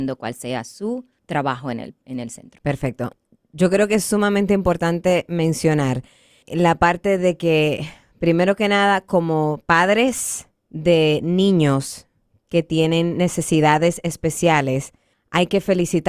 cuál sea su trabajo en el, en el centro. Perfecto yo creo que es sumamente importante mencionar la parte de que, primero que nada, como padres de niños que tienen necesidades especiales, hay que felicitarlos